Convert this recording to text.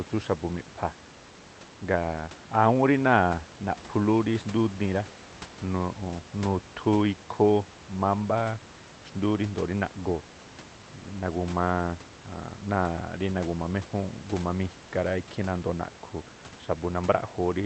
tsú xa̱bu̱ miꞌpha̱a̱. Ngaa̱ awúún rí náa̱ naꞌphulú rí xndúdiin rá, no̱ꞌon- nu̱thu- ikhoo mámbá xndúú ríndo̱o rí naꞌgo̱o̱, nagu̱maa náa̱ rí nagu̱ma méjúúnꞌ guma mika rá, ikhí nandoo naꞌkhu̱ xa̱bu̱ nambráꞌjoo rí